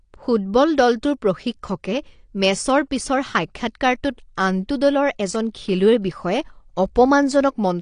football দলটোৰ প্ৰশিক্ষকে মেচৰ পিছৰ সাক্ষাৎকাৰটোত আনটো দলৰ এজন খেলুৱৈৰ বিষয়ে অপমানজনক